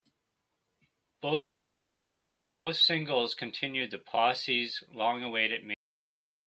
Both singles continued the Posse's long-awaited